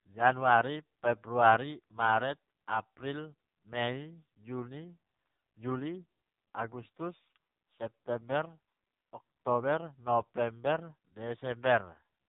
Januari, februari, maret, april, mei, juni, juli, agustus, september. Oktober, november, desesmber.